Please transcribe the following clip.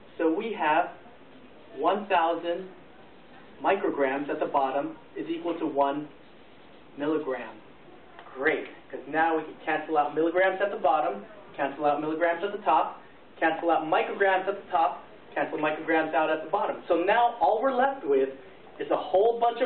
So we have 1,000 micrograms at the bottom is equal to 1 milligram. Great, because now we can cancel out milligrams at the bottom, cancel out milligrams at the top, cancel out micrograms at the top, cancel micrograms out at the bottom. So now all we're left with is a whole bunch of